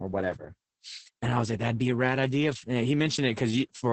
or whatever. And I was like, that'd be a rad idea. he mentioned it because for